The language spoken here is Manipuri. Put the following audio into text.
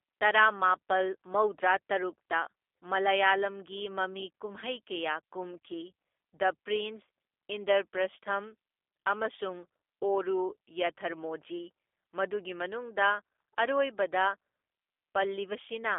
ꯇꯔꯥꯃꯥꯄꯜ ꯃꯧꯗ꯭ꯔꯥꯇꯔꯨꯛꯇ ꯃꯂꯌꯥꯂꯝꯒꯤ ꯃꯃꯤꯀꯨꯝꯍꯩ ꯀꯌꯥ ꯀꯨꯝꯈꯤ꯫ ꯗ ꯄ꯭ꯔꯤꯟ꯭ꯁ, ꯏꯟꯗ꯭ꯔ ꯄ꯭ꯔꯁꯊꯝ, ꯑꯃꯁꯨꯡ ꯑꯣꯔꯨ ꯌꯥꯊ꯭ꯔꯃꯣꯓꯤ, ꯃꯗꯨꯒꯤ ꯃꯅꯨꯡꯗ ꯑꯔꯣꯏꯕꯗ ꯄꯜꯂꯤꯕꯁꯤꯅ